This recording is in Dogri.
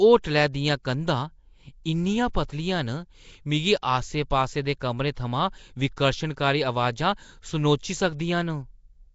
होटलै दियां कंधां इन्नियां पतलियां न, मिगी आसे-पासे दे कमरें थमां विकर्शनकारी अबाजां सनोची सकदियां न।